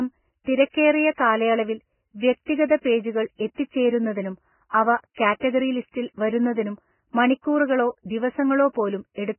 തിരക്കേറിയ കാലയളവിൽ, വ്യക്തിഗത പേജുകൾ എത്തിച്ചേരുന്നതിനും അവ കാറ്റഗറി ലിസ്റ്റിൽ വരുന്നതിനും മണിക്കൂറുകളോ ദിവസങ്ങളോ പോലും